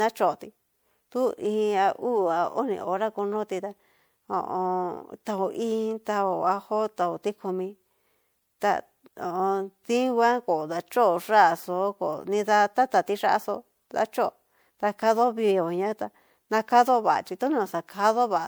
na choti tu iin a uu a oni hora konotí ta, ho o on. taó íin taó ajo taó tikomi ta ho o on. din nguan ko dachó yá'a xó, nida tata tiyá xó dachó dakado viióña tá, na kadó va chí tona oxa kadó va